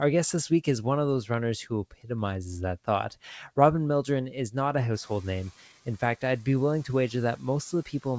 Our guest this week is one of those runners who epitomizes that thought. Robin Mildren is not a household name. In fact, I'd be willing to wager that most of the people in